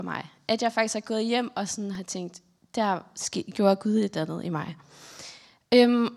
mig. At jeg faktisk har gået hjem og sådan har tænkt, der ske, gjorde Gud et eller andet i mig. Øhm,